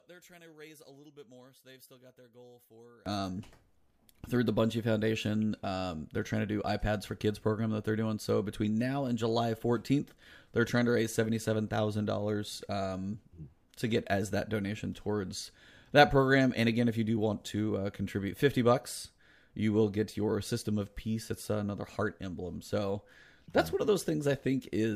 they're trying to raise a little bit more. So they've still got their goal for um, through the Bungie Foundation. Um, they're trying to do iPads for Kids program that they're doing. So between now and July 14th, they're trying to raise seventy seven thousand um, dollars to get as that donation towards that program. And again, if you do want to uh, contribute fifty bucks, you will get your System of Peace. It's uh, another heart emblem. So that's mm-hmm. one of those things I think